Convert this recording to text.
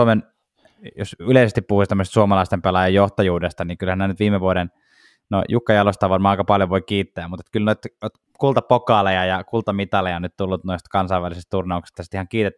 Suomen, jos yleisesti puhuisi tämmöistä suomalaisten pelaajan johtajuudesta, niin kyllähän nämä nyt viime vuoden – no Jukka Jalosta varmaan aika paljon voi kiittää, mutta kyllä noita kultapokaaleja ja kultamitaleja on nyt tullut noista kansainvälisistä turnauksista sitten ihan kiitettävästi